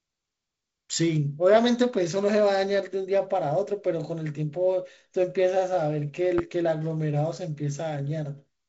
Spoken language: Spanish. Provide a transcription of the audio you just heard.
Sí, obviamente pues eso no se va a dañar de un día para otro, pero con el tiempo tú empiezas a ver que el, que el aglomerado se empieza a dañar.